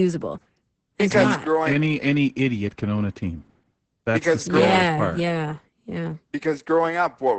excusable because not. growing any any idiot can own a team that's because the growing, yeah, part. yeah yeah because growing up what